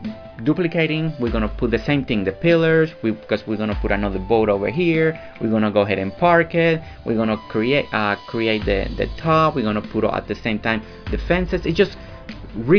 duplicating. We're gonna put the same thing, the pillars, we, because we're gonna put another boat over here. We're gonna go ahead and park it. We're gonna create, uh, create the, the top. We're gonna put at the same time the fences. It's just,